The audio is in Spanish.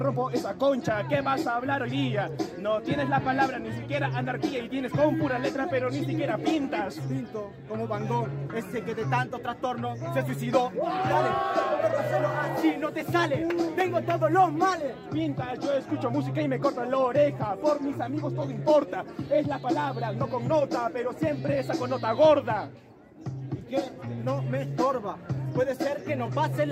rompo esa concha, ¿qué vas a hablar hoy día? No tienes la palabra, ni siquiera anarquía, y tienes con puras letras, pero ni siquiera pintas. Pinto como Van ese que de tanto trastorno se suicidó. Dale, no te sale, tengo todos los males. Pinta, yo escucho música y me corto la oreja, por mis amigos todo importa, es la palabra, no con nota, pero siempre esa con nota gorda. ¿Y que No me estorba puede ser que no pase